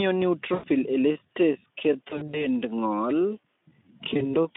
miyo neutrophil elastase ketho dend ng'ol, kendo